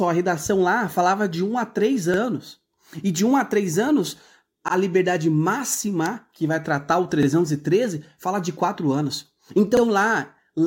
a redação lá falava de 1 um a 3 anos. E de 1 um a 3 anos, a liberdade máxima, que vai tratar o 313, fala de 4 anos. Então lá,